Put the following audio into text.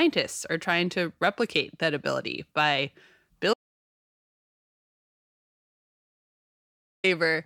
scientists are trying to replicate that ability by building favor